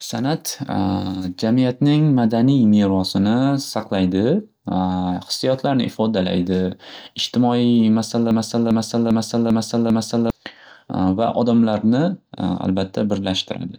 San'at jamiyatning madaniy merosini saqlaydi, hissiyotlarni ifodalaydi, ijtimoiy masalalarni va odamlarni albatta birlashtiradi.